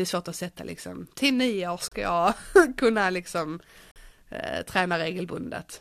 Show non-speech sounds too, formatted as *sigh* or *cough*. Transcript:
är svårt att sätta liksom, till nyår ska jag *laughs* kunna liksom uh, träna regelbundet.